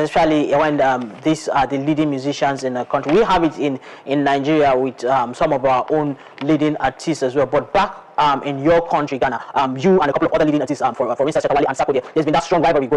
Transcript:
especially when um, these are the leading musicians in the country. We have it in in Nigeria with um, some of our own leading artists as well. But back um, in your country, Ghana, um, you and a couple of other leading artists, um, for uh, for instance, Shatta Wale and Sako, there, has been that strong rivalry going